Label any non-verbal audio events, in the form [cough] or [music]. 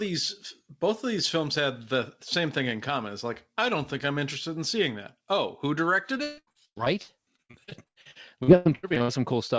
these both of these films had the same thing in common. It's like I don't think I'm interested in seeing that. Oh, who directed it? Right. [laughs] we got some trivia, we some cool stuff,